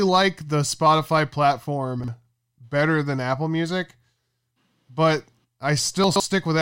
like the Spotify platform better than Apple Music, but I still stick with